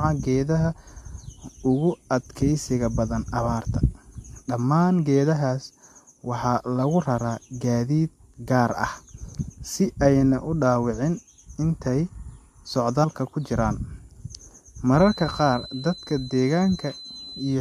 geedaha ugu adkaysiga badan abaarta. Dhammaan geedahaas waxaa lagu raraa gaadiid gaar ah, si aanay u dhaawacmin intay socdaalka ku jiraan. Mararka qaar, dadka deegaanka iyo